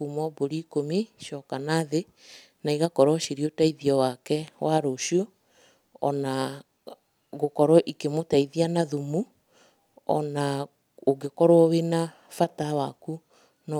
kuma mbũri ikũmi gũcoka na thĩna igakorwo cirĩ uteithio wake wa rũciũ ona gũkorwo ikĩmũteithia na thumu, ona ũngĩkorwo wĩna bata waku, no